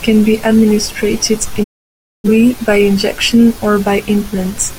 can be administered intranasally, by injection, or by implant.